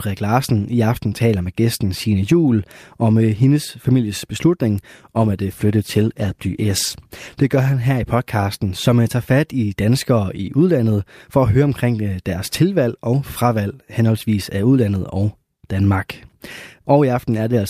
Ulrik Larsen i aften taler med gæsten Signe Jul om hendes families beslutning om at øh, flytte til Alpdy S. Det gør han her i podcasten, som man øh, tager fat i danskere i udlandet for at høre omkring øh, deres tilvalg og fravalg henholdsvis af udlandet og Danmark. Og i aften er det altså